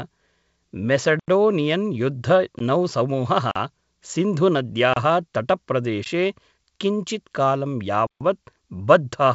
मेसडोनियन्युद्धनौसमूहः सिन्धुनद्याः तटप्रदेशे किञ्चित्कालं यावत् बद्धः